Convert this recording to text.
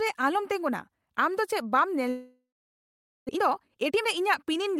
ᱨᱮ ᱟᱞᱚᱢ ᱛᱮᱸᱜᱚᱱᱟ ! ᱟᱢ ᱫᱚ ᱪᱮᱫ ᱵᱟᱢ ᱧᱮᱞ ᱤᱧ ᱫᱚ ᱮ ᱴᱤ ᱮᱢ ᱨᱮ ᱤᱧᱟᱜ ᱯᱤᱱᱤᱧ